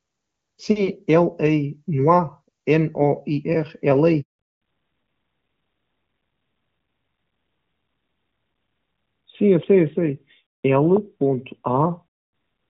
Sim, L-A, Noir, N-O-I-R, l a Sim, eu sei, eu sei. l a